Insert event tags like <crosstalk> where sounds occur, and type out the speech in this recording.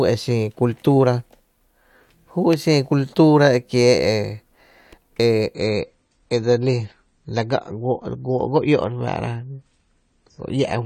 e xin cultuura júu e xin cultura e kiee’ e e <hesitation> e dse lí la gá’ guóo’ go iö’ re fáá’ra go iä’